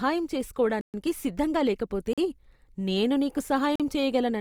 సహాయం చేసుకోడానికి సిద్ధంగా లేకపోతే నేను నీకు సహాయం చేయగలనని